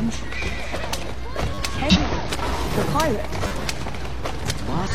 Mansion. How